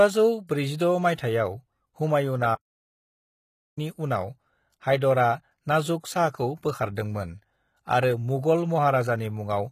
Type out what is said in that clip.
"1546 माइथायाव, हुमायुनआ उनाव, हायदरा नाज़ुक शाहखौ बोखारदोंमोन आरो मुगल महाराजानि मुङाव